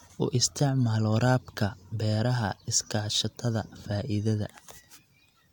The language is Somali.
U isticmaal waraabka beeraha iskaashatada faa'iidada.